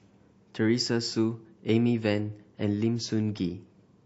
Teresa Hsu Amy Van and Lim Sun Gee